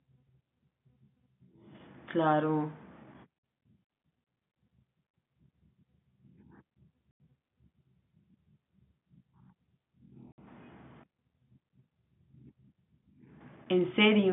claro, en serio,